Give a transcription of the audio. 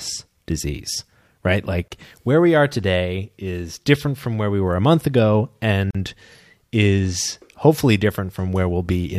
this disease, right? Like where we are today is different from where we were a month ago and is hopefully different from where we'll be in